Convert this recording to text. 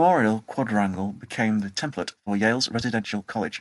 Memorial Quadrangle became the template for Yale's residential college